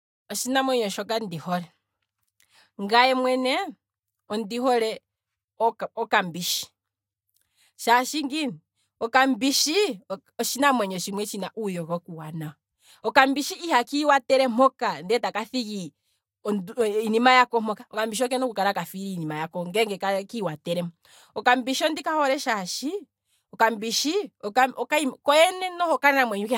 Otshinamwenyo shoka ndi hole, ngaye mwene ondihole okambishi, shaashi ngiini, okambishi otshinamwenyo tshimwe tshina uuyogoki uuwanawa, okambishi ihaka iwatele mpoka ndele taka thigi iinima yako mpoka, okambishi okena oku kala kafila iinima yako ngele kiiwatele mpo, okambishi ondika hole shaashi, okambishi ko- ko koyene noho okanamwenyo ike